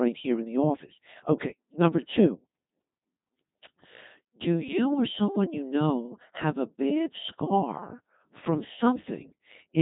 right here in the office. Okay, number two. Do you or someone you know have a bad scar from something?